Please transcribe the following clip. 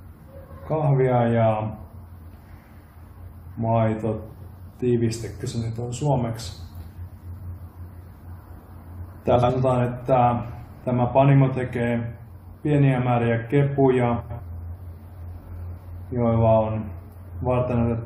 kahvia ja maito, tiivistekö se nyt on suomeksi. Tää sanotaan, että tämä panimo tekee pieniä määriä kepuja, joilla on